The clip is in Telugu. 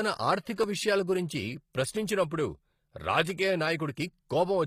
తన ఆర్థిక విషయాల గురించి ప్రశ్నించినప్పుడు రాజకీయ నాయకుడుకి కోపం